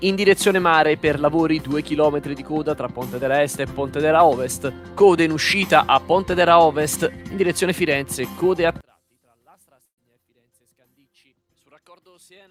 in direzione mare per lavori 2 km di coda tra Ponte della Est e Ponte della Ovest, code in uscita a Ponte della Ovest in direzione Firenze, code a tratti tra Lastra Assigna e Firenze Scandicci, sul raccordo Siena-Firenze